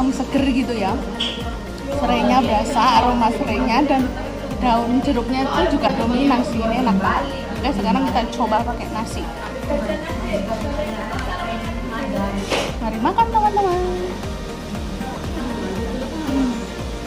seger gitu ya serainya berasa aroma serainya dan daun jeruknya itu juga dominan sih ini enak banget oke sekarang kita coba pakai nasi mari makan teman-teman